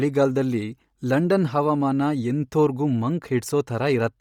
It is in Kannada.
ಚಳಿಗಾಲ್ದಲ್ಲಿ ಲಂಡನ್ ಹವಾಮಾನ ಎಂಥೋರ್ಗೂ ಮಂಕ್ ಹಿಡ್ಸೋ ಥರ ಇರತ್ತೆ.